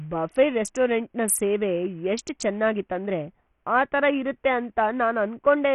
Buffett ರೆಸ್ಟೋರೆಂಟ್ನ ಸೇವೆ ಎಷ್ಟ್ ಚೇನ್ನಾಗಿತ್ ಅಂದ್ರೆ ಆ ತರ ಇರುತ್ತೆ ಅಂತ ನಾನ್ ಅನ್ಕೊಂಡೆ